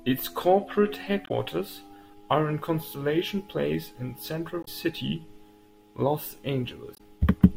Its corporate headquarters are in Constellation Place in Century City, Los Angeles.